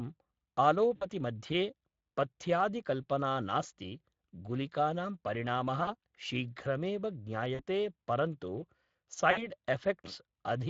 allopathy मध्ये पथ्यादिकल्पना नास्ति गुलिकानां परिणामः शीघ्रमेव ज्ञायते परन्तु सैड्एफ़ेक्ट्स्